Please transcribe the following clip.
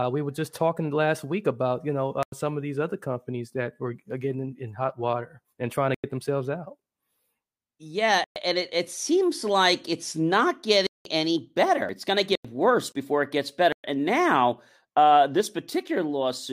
uh, we were just talking last week about you know uh, some of these other companies that were getting in, in, hot water and trying to get themselves out. Yeah, and it, it seems like it's not getting any better. It's going to get worse before it gets better. And now, uh, this particular lawsuit